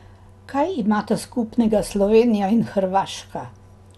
Kaj imata skupnega Slovenija in Hrvaška?